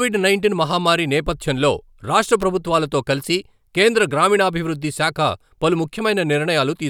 Covid nineteen మహమ్మారి నేపథ్యంలో రాష్ట్ర ప్రభుత్వాలతో కలిసి కేంద్ర గ్రామీణాభివృద్ధి శాఖ పలు ముఖ్యమైన నిర్ణయాలు